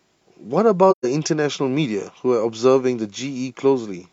what about the International media who are observing the G E closely